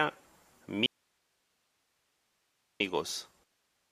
""mis"" amigos"".